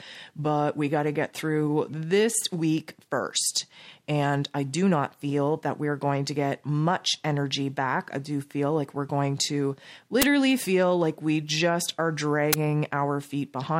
But we got to get through this week first. And I do not feel that we're going to get much energy back. I do feel like we're going to literally feel like we just are dragging our feet behind